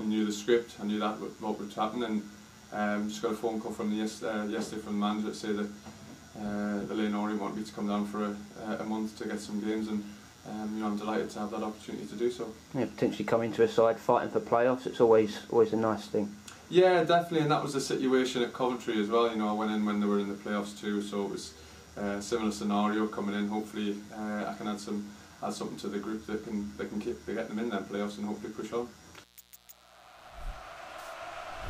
knew the script, I knew that what would happen, and um, just got a phone call from the yes, uh, yesterday from the manager to say that uh, the Leyton Orient wanted me to come down for a, a month to get some games, and um, you know I'm delighted to have that opportunity to do so. Yeah, potentially coming to a side fighting for playoffs, it's always always a nice thing. Yeah, definitely, and that was the situation at Coventry as well. You know, I went in when they were in the playoffs too, so it was uh, similar scenario coming in. Hopefully, uh, I can add some add something to the group that can that can keep, get them in their playoffs and hopefully push on.